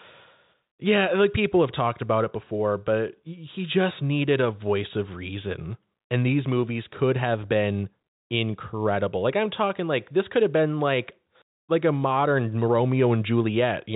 yeah, like people have talked about it before, but he just needed a voice of reason. And these movies could have been incredible. Like I'm talking like this could have been like like a modern Romeo and Juliet, you